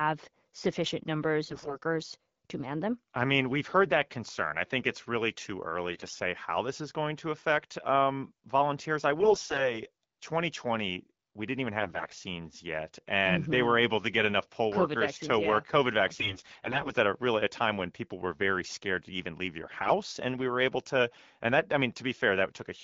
sufficient numbers of workers? to man them? I mean, we've heard that concern. I think it's really too early to say how this is going to affect um, volunteers. I will say 2020 we didn't even have vaccines yet, and mm-hmm. they were able to get enough poll COVID workers to yeah. work COVID vaccines, and that was at a really a time when people were very scared to even leave your house, and we were able to, and that I mean to be fair, that took a